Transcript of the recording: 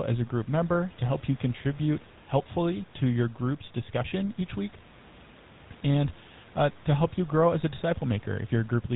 as a group member, to help you contribute helpfully to your group's discussion each week and uh, to help you grow as a disciple maker if you're a group